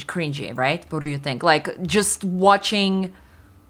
cringy, right? What do you think? Like just watching